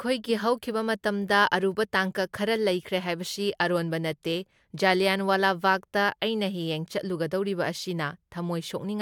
ꯑꯩꯈꯣꯢꯒꯤ ꯍꯧꯈꯤꯕ ꯃꯇꯝꯗ ꯑꯔꯨꯕ ꯇꯥꯡꯀꯛ ꯈꯔ ꯂꯩꯈ꯭ꯔꯦ ꯍꯥꯢꯕꯁꯤ ꯑꯔꯣꯟꯕ ꯅꯠꯇꯦ꯫ ꯖꯥꯂꯤꯌꯥꯟꯋꯥꯂꯥ ꯕꯥꯒꯇ ꯑꯩꯅ ꯍꯌꯦꯡ ꯆꯠꯂꯨꯒꯗꯧꯔꯤꯕ ꯑꯁꯤꯅ ꯊꯝꯃꯣꯏ ꯁꯣꯛꯅꯤꯡꯉꯥꯏ